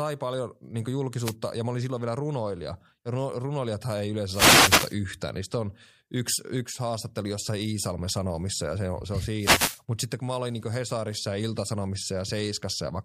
sai paljon niin julkisuutta ja mä olin silloin vielä runoilija. Ja runo, runoilijathan ei yleensä saa julkisuutta yhtään. Niistä on yksi, yksi haastattelu jossain Iisalmen Sanomissa ja se on, se on siinä. Mutta sitten kun mä olin niin Hesarissa ja Iltasanomissa ja Seiskassa ja vaikka